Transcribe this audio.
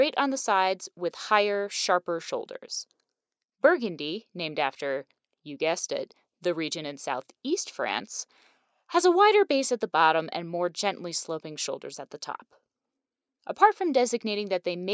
on the sides with higher, sharper shoulders. Burgundy, named after, you guessed it, the region in southeast France, has a wider base at the bottom and more gently sloping shoulders at the top. Apart from designating that they may